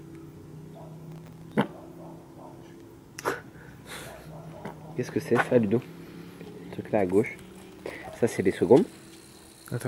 Qu'est-ce que c'est ça, Ludo Ce truc-là à gauche. Ça, c'est les secondes. Attends.